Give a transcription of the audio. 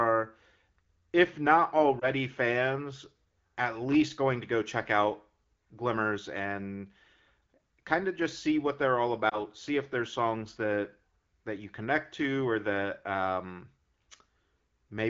are, if not already fans, at least going to go check out Glimmers and kind of just see what they're all about. See if there's songs that that you connect to or that um,